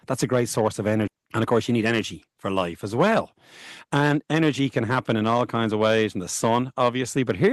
That's a great source of energy. And of course, you need energy for life as well. And energy can happen in all kinds of ways, in the sun, obviously. But here